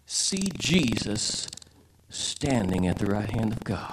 see Jesus standing at the right hand of God.